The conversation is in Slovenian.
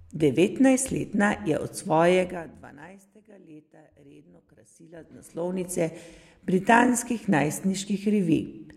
Devetnajstletna je od svojega dvanajstega leta redno krasila naslovnice britanskih najstniških revij.